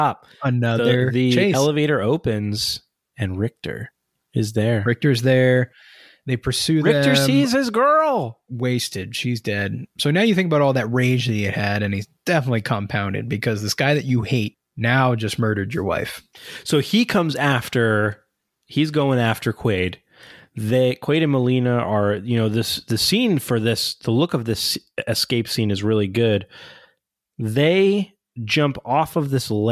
stop. Another the, the chase. elevator opens and Richter is there. Richter's there. They pursue Richter them. sees his girl wasted. She's dead. So now you think about all that rage that he had, and he's definitely compounded because this guy that you hate now just murdered your wife. So he comes after. He's going after Quaid. They Quaid and Melina are you know this the scene for this the look of this escape scene is really good. They jump off of this